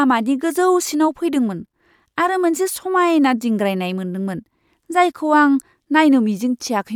लामानि गोजौसिनाव फैदोंमोन आरो मोनसे समायना दिंग्रायनाय मोनदोंमोन, जायखौ आं नायनो मिजिंथियाखैमोन!